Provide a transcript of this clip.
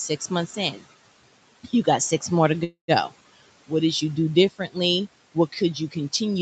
six months in, you got six more to go. What did you do differently? What could you continue to do